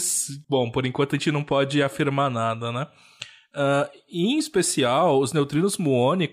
bom, por enquanto a gente não pode afirmar nada, né? Uh, em especial, os neutrinos muônicos